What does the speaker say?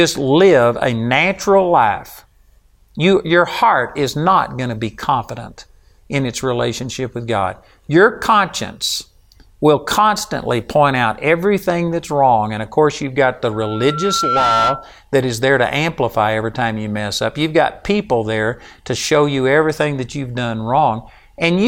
just live a natural life, you, your heart is not going to be confident in its relationship with God. Your conscience will constantly point out everything that's wrong. And of course, you've got the religious law that is there to amplify every time you mess up. You've got people there to show you everything that you've done wrong. And